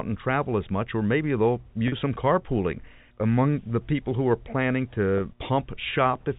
and travel as much, or maybe they'll use some carpooling among the people who are planning to pump shop, if